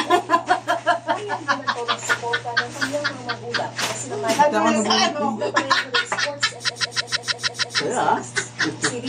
Tama na Kaya? Ah. Si